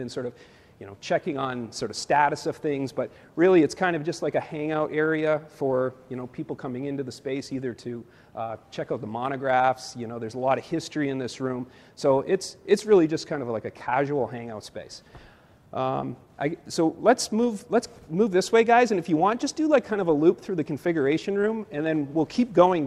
and sort of you know, checking on sort of status of things, but really it's kind of just like a hangout area for, you know, people coming into the space either to uh, check out the monographs, you know, there's a lot of history in this room. So it's, it's really just kind of like a casual hangout space. Um, I, so let's move, let's move this way, guys, and if you want, just do like kind of a loop through the configuration room, and then we'll keep going